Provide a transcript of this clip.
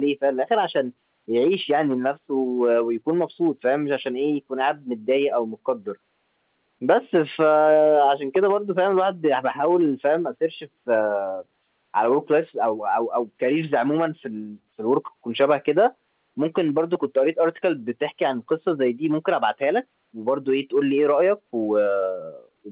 ليه في الاخر عشان يعيش يعني لنفسه و- ويكون مبسوط فاهم مش عشان ايه يكون قاعد متضايق او متقدر بس فعشان كده برضو فاهم الواحد بيحاول فاهم اسيرش على ورك لايف او او او كاريرز عموما في ال في الورك تكون شبه كده ممكن برضو كنت قريت ارتكل بتحكي عن قصه زي دي ممكن ابعتها لك وبرضو ايه تقول لي ايه رايك و...